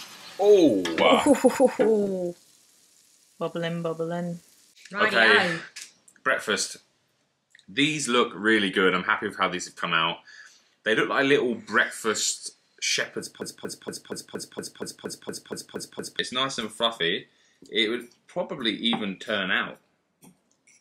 Oh! Wow. bubbling, bubbling. Right okay, now. breakfast. These look really good. I'm happy with how these have come out. They look like little breakfast shepherd's It's nice and fluffy. It would probably even turn out.